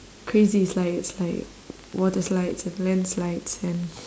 crazy slides like water slides and land slides and